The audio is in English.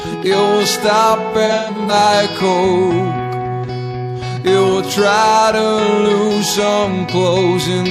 It will stop and buy coke. It will try to lose some clothes in